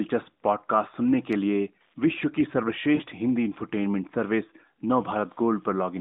दिलचस्प पॉडकास्ट सुनने के लिए विश्व की सर्वश्रेष्ठ Hindi infotainment service Nav Bharat gold पर लॉगिन